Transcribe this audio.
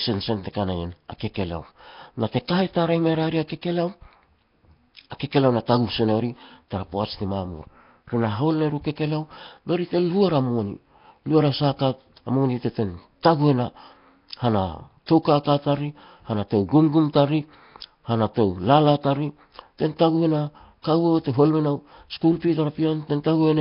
sensen te ka na ien, a kekeleo, na te kahet haraeh me ria ri a kekeleo, a kekeleo na taguh se nou eri tara poaj ni mamur. Ri na hahual ne ru a kekeleo be ri te lu er a moni, lu er a sah a ka, moni te tuan taguh e na han a tou kaka tariri, han a tou gumgum i tariri, han a tou lala tariri, tuan taguh e na kaua te hual me nao school fee tara pean, tuan e ne